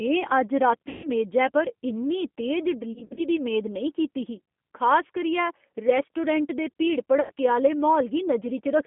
में अज्ज रातीं मेजै पर इन्नी तेज डलीवरी दी मेद नेईं कीती ही, खास करियै रैस्टोरैंट दे भीड़ भड़क्के आह्‌ले म्हौल गी नजरी च